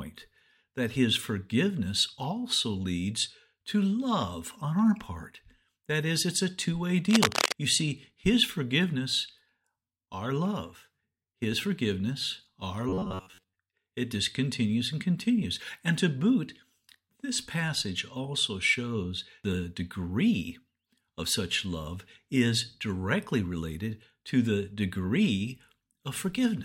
that his forgiveness also leads to love on our part. That is, it's a two way deal. You see, His forgiveness, our love. His forgiveness, our love. It just continues and continues. And to boot, this passage also shows the degree of such love is directly related to the degree of forgiveness.